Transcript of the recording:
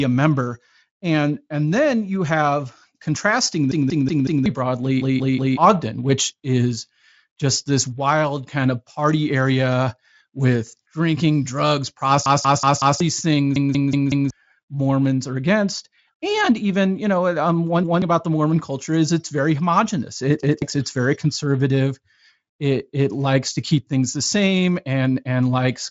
a member. And and then you have contrasting this very broadly is Ogden, which is just this wild kind of party area with drinking, drugs, prostitutes, you know, all these things that Mormons are against and even you know um, one thing about the mormon culture is it's very homogenous it likes it's very conservative it it likes to keep things the same and and likes